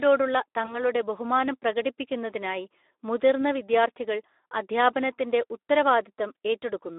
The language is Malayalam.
തങ്ങളുടെ ബഹുമാനം പ്രകടിപ്പിക്കുന്നതിനായി മുതിർന്ന വിദ്യാർത്ഥികൾ അധ്യാപനത്തിൻ്റെ ഉത്തരവാദിത്തം ഏറ്റെടുക്കുന്നു.